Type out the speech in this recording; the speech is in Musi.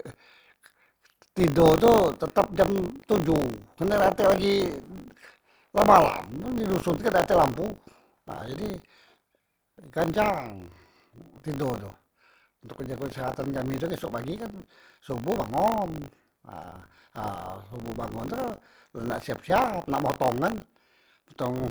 tido tu tetep jam tojoh kerne dak tek lagi la malam, men di doson kak dak tek lampu, nah jadi gancang tido tu untok jago kesehatan kami tu kan isok pagi kan soboh bangon, ha ha soboh bangon tu kan la nak siap- siap nak motong kan motong.